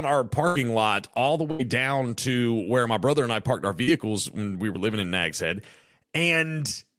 our parking lot all the way down to where my brother and i parked our vehicles when we were living in nag's head and